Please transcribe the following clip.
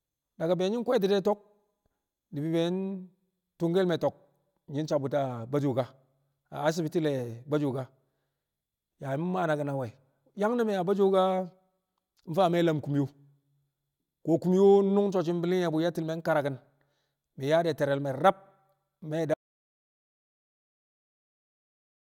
daga be nyi̱ kwe̱e̱ti̱ de̱ to̱k ni̱bi̱ be tu̱mke̱l me̱ to̱k nyi̱ sabu̱ti̱ a Bajoga asibiti le̱ Bajoga yaa mi̱ maa naki̱n a Bajoga yang na me a Bajoga mfaa me lam kumyo ko̱ kumyo wu̱ nnung so̱ shi̱ bi̱li̱ng ye̱ bu̱ yatti̱l me̱ nkaraki̱n mi̱ yaa di̱ te̱re̱l me̱ rab me̱ daam